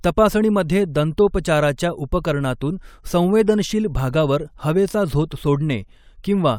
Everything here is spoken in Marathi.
तपासणीमध्ये दंतोपचाराच्या उपकरणातून संवेदनशील भागावर हवेचा झोत सोडणे किंवा